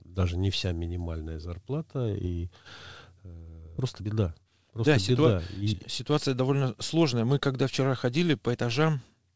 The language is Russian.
даже не вся минимальная зарплата, и э, просто беда. Просто да, беда. Ситуа... И... ситуация довольно сложная. Мы когда вчера ходили по этажам,